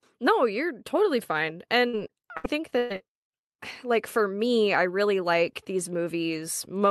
No, you're totally fine. And I think that like for me, I really like these movies, most